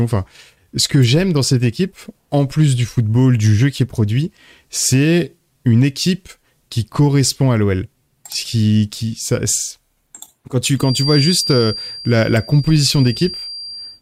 Enfin, ce que j'aime dans cette équipe, en plus du football, du jeu qui est produit, c'est une équipe qui correspond à l'OL. Qui, qui, quand, tu, quand tu vois juste euh, la, composition d'équipe,